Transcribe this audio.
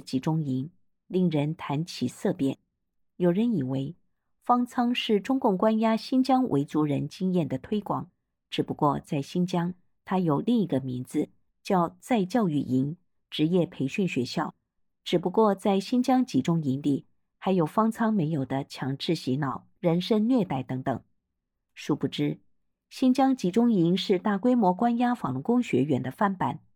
集中营，令人谈起色变。有人以为，方舱是中共关押新疆维族人经验的推广，只不过在新疆。他有另一个名字，叫“再教育营”、职业培训学校，只不过在新疆集中营里，还有方舱没有的强制洗脑、人身虐待等等。殊不知，新疆集中营是大规模关押法轮功学员的翻版。